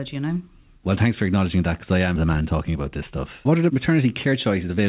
you know? Well, thanks for acknowledging that because I am a man talking about this stuff. What are the maternity care choices available